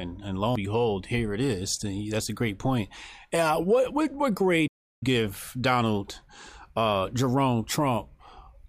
and, and lo and behold, here it is. That's a great point. Uh, what, what what grade give Donald uh, Jerome Trump